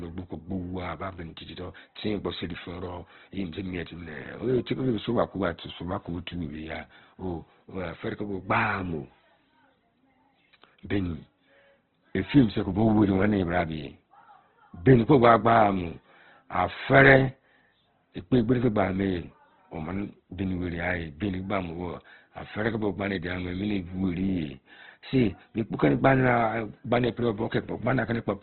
ologbo kpo wa ba baini titi dọ ten kpo seri tie dọ, mẹ kẹ mien timi nẹ oh tẹ kẹ ba otu sọ ọ afẹrẹ kẹ ba gba mọ baine efẹyẹi sẹ kẹ weri wẹnẹ bra kẹmi baini ba gba mọ efẹrẹ ekpe egberi ke gba e ọ mẹnẹ baini weri ai afere kẹ bọ gba ni dia mẹ emẹnẹ eweriai.